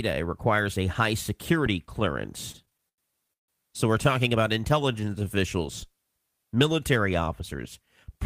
It requires a high security clearance. So we're talking about intelligence officials, military officers,